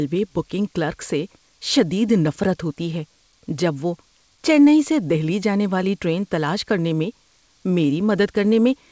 railway booking clerk سے شدید نفرت ہوتی ہے جب وہ چنئی سے دہلی جانے والی ٹرین تلاش کرنے میں میری مدد کرنے میں